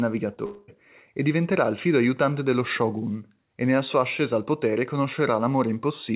navigatore, e diventerà il fido aiutante dello shogun, e nella sua ascesa al potere conoscerà l'amore impossibile